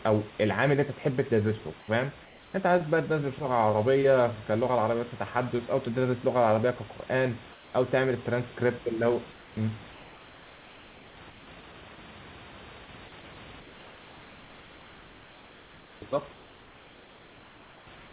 او العام اللي انت بتحب تدرسه فاهم انت عايز بقى تدرس لغه عربيه كاللغه العربيه بس تحدث او تدرس لغه عربيه كقران او تعمل الترانسكريبت اللي هو مم. بالظبط